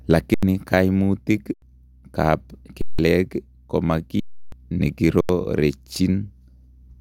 Lakini kaimutik ab keleek koma kii nekirorechin